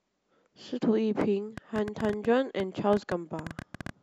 Sitoh Yih Pin Han Tan Juan and Charles Gamba